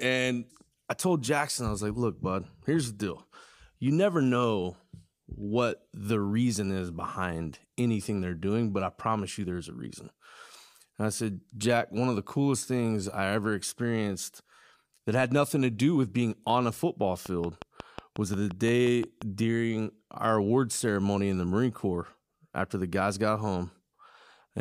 And I told Jackson, I was like, look, bud, here's the deal. You never know what the reason is behind anything they're doing, but I promise you there's a reason. And I said, Jack, one of the coolest things I ever experienced that had nothing to do with being on a football field was the day during our award ceremony in the Marine Corps after the guys got home.